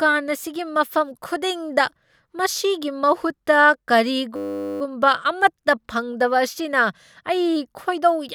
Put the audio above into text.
ꯑꯁꯤꯒꯤ ꯃꯐꯝ ꯈꯨꯗꯤꯡꯗ ꯃꯁꯤꯒꯤ ꯃꯍꯨꯠꯇ ꯀꯔꯤꯒꯨꯝꯕ ꯑꯃꯠꯇ ꯐꯪꯗꯕ ꯑꯁꯤꯅ ꯑꯩ ꯈꯣꯏꯗꯧ